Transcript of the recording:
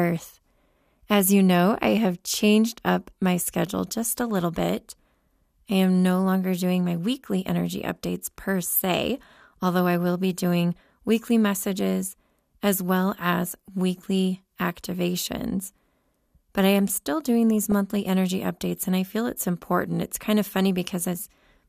earth. As you know, I have changed up my schedule just a little bit. I am no longer doing my weekly energy updates per se, although I will be doing weekly messages as well as weekly activations. But I am still doing these monthly energy updates and I feel it's important. It's kind of funny because as